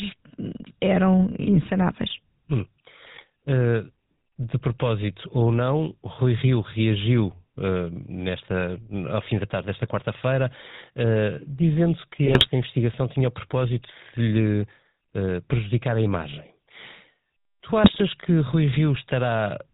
eram insanáveis. Hum. Uh, de propósito ou não, Rui Rio reagiu uh, nesta, ao fim da tarde desta quarta-feira, uh, dizendo que esta investigação tinha o propósito de lhe uh, prejudicar a imagem. Tu achas que Rui Rio estará